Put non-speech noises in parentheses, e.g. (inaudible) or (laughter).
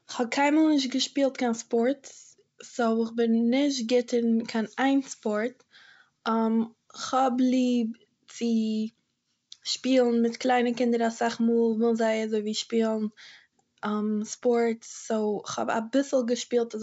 כ'האב קיינמאל נישט געשפילט קיין ספארטס, סו איך בין נישט גוט אין קיין איין ספארט, (hesitation) כ'האב ליב צו שפילן מיט קליינע קינדער אסאך מאל ווילן זיי אזויווי שפילן (hesitation) ספארטס, סו, איך האב אביסל געשפילט